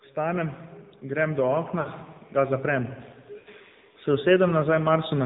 Vstanem, grem do okna, ga zaprem, se usedem nazaj Marsu na